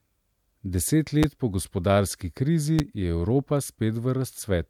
Deset let po gospodarski krizi je Evropa spet v razcvetu.